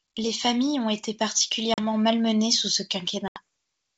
Les familles ont été particulièrement malmenées sous ce quinquennat.